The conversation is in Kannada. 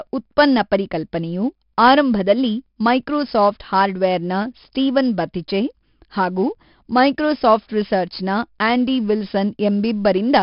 ಉತ್ಪನ್ನ ಪರಿಕಲ್ಪನೆಯು ಆರಂಭದಲ್ಲಿ ಮೈಕ್ರೋಸಾಫ್ಟ್ ಹಾರ್ಡ್ ವೇರ್ ನ ಸ್ಟೀವನ್ ಬಥಿಚೆ ಹಾಗೂ ಮೈಕ್ರೋಸಾಫ್ಟ್ ರಿಸರ್ಚ್ ನ ಆಂಡಿ ವಿಲ್ಸನ್ ಎಂಬಿಬ್ಬರಿಂದ